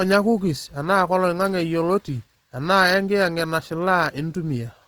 Ronya kukis enaa koloingang'e yioloti enaa enkiyang'et nashilaa intumia.